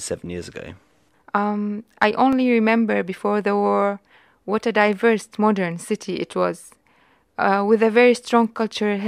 seven years ago. Um, I only remember before the war what a diverse modern city it was, uh, with a very strong cultural